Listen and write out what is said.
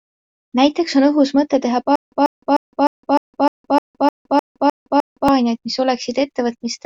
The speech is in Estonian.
Näiteks on õhus mõte teha paar sotsiaalkampaaniaid, mis oleksid ettevõtmistena